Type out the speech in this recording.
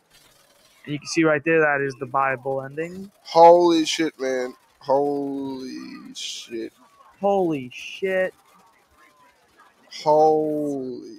And you can see right there, that is the buyable ending. Holy shit, man. Holy shit. Holy shit. Holy.